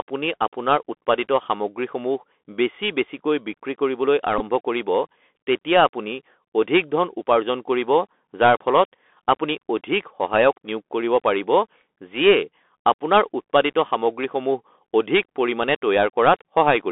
আপুনি আপোনাৰ উৎপাদিত সামগ্ৰীসমূহ বেছি বেছিকৈ বিক্ৰী কৰিবলৈ আৰম্ভ কৰিব, তেতিয়া আপুনি অধিক ধন উপাৰ্জন কৰিব, যাৰ ফলত আপুনি অধিক সহায়ক নিয়োগ কৰিব পাৰিব যিয়ে আপোনাৰ উৎপাদিত সামগ্ৰীসমূহ অধিক পৰিমাণে তৈয়াৰ কৰাত সহায়